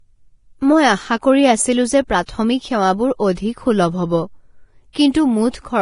মই আশা কৰি আছিলো যে প্ৰাথমিক সেৱাবোৰ অধিক সুলভ হ'ব, কিন্তু মুঠ